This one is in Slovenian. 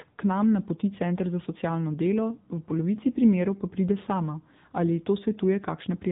k nam napoti center za socialno delo, v polovici primerov pa pride sama ali ji to svetuje kakšna